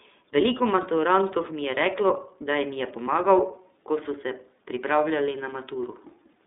Veliko maturantov mi je reklo, da jim je pomagal, ko so se pripravljali na maturo.